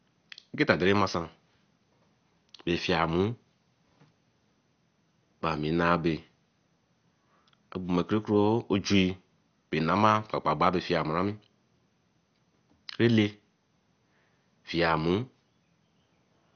Egeta tere masan afiemeru ba mi nah beh banmarakiki-oji kpee namaa fiamaramu ele fiamuru